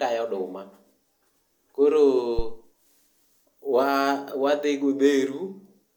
ikayo oduma. Koro wadhi go odheru,